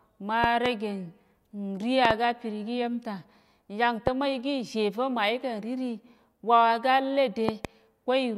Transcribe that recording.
ma rege nri aga pir igiyemta yangta̱ ma igizhe va̱ mayi ka̱n riri wa oga lede ko